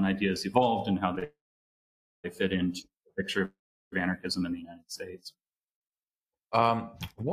ideas evolved and how they fit into the picture of anarchism in the United States. Um,